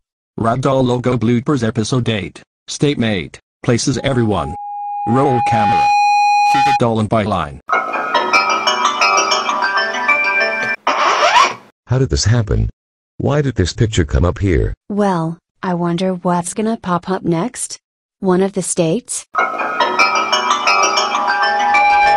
Ragdoll Logo Bloopers Episode 8, State Mate, Places Everyone. Roll Camera. Cue the doll and byline. How did this happen? Why did this picture come up here? Well, I wonder what's gonna pop up next? One of the states?